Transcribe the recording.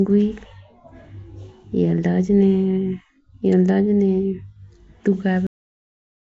ingwek, ioldochine, ildechine tukuk kab